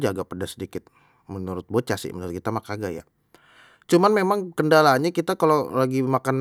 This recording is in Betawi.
aja agak pedas dikit menurut bocah sih menurut kita mah kagak ya, cuman memang kendalanya kita kalau lagi makan